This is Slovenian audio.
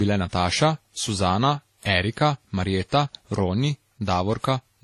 bile Nataša, Suzana, Erika, Marjeta, Roni, Davorka,